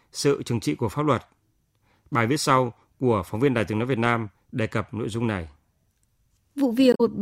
sự trừng trị của pháp luật? Bài viết sau của phóng viên Đài tiếng nói Việt Nam đề cập nội dung này. Vụ việc một